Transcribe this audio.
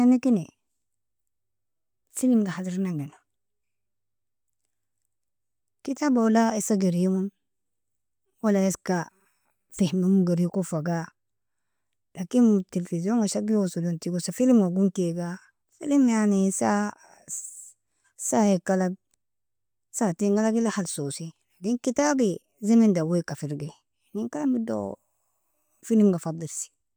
nakini filmga hadrinagena, ketaba wala iska girimon wala iska fehmimo giriko fa ga, lakin telifisionga shaglosa noise tigosa film gonkiga film yani saeai kalag saatein galagila khalsosi lakin kitaba zaman daowkia firgi inenkaramido filmga fadils.